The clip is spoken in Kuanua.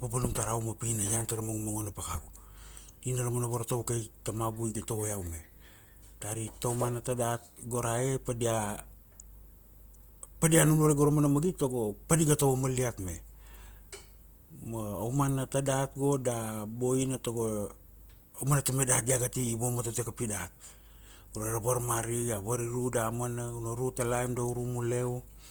papalum tara uma. Pi na ian tara mangmangon na pakagu. Nina ra mana vartovo kai tamagu iga tovo iau me. Dari ba taumana tadat, go ra e padia, padia nunure go ra mana magit tago, pa di ga tovo mal diat me. Ma aumana tadat go da boina tago aumana tamai dat diaga ti, vamotote kapi dat. Ure ra varmari, a variru damana, una ru talaim dari u ru mule u.